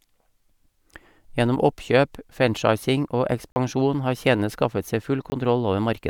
Gjennom oppkjøp, franchising og ekspansjon har kjedene skaffet seg full kontroll over markedet.